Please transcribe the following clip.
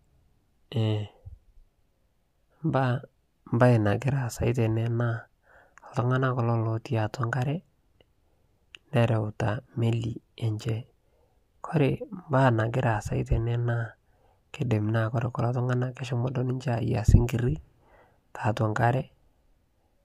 mbaa, mbai nagiraa aasai tenee naa ltunganaa kuloo lotii atua nkaree nerautaa melii enchee kore mbaa nagiraa aasai tenee naa keidim naa kore kuloo tunganaa keshomoo duo ninjee aiyaa sinkirii taatua nkaree